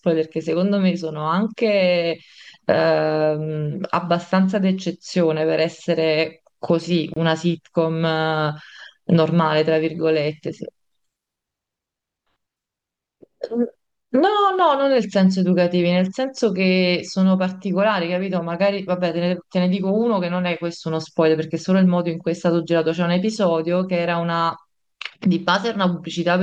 spoiler, che secondo me sono anche ehm, abbastanza d'eccezione per essere così, una sitcom normale, tra virgolette. sì. No, no, non nel senso educativi, nel senso che sono particolari, capito? Magari, vabbè, te ne, te ne dico uno che non è questo uno spoiler, perché è solo il modo in cui è stato girato. C'è un episodio che era una, di base era una pubblicità